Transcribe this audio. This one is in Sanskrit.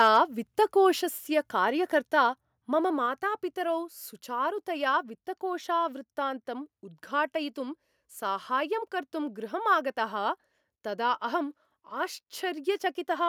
वित्तकोषस्य कार्यकर्ता मम मातापितरौ सुचारुतया वित्तकोषवृतान्त्तम् उद्घाटयितुं साहाय्यं कर्तुं गृहम् आगतः तदा अहम् आश्चर्यचकितः